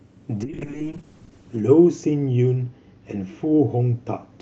Dick Lee Loh Sin Yun and Foo Hong Tatt